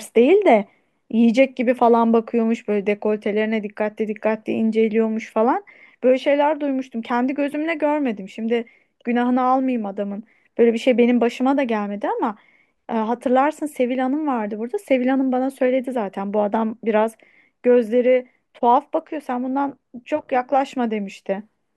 değil de yiyecek gibi falan bakıyormuş böyle dekoltelerine dikkatli dikkatli inceliyormuş falan. Böyle şeyler duymuştum. Kendi gözümle görmedim. Şimdi günahını almayayım adamın. Böyle bir şey benim başıma da gelmedi ama e, hatırlarsın Sevil Hanım vardı burada. Sevil Hanım bana söyledi zaten bu adam biraz gözleri tuhaf bakıyor. Sen bundan çok yaklaşma demişti.